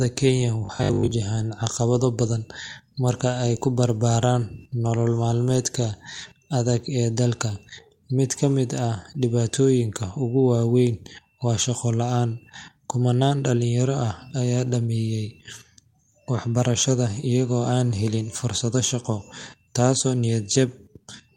Kenya waxay wajahaan caqabado badan marka ay ku barbaaraan nolol maalmeedka adag ee dalka. Mid ka mid ah dhibaatooyinka ugu waa weyn waa shaqo la’aanta kumanaan dhallinyaro ah ayaa dhammeeya waxbarashada iyagoo aan helin fursado shaqo, taasoo niyad jab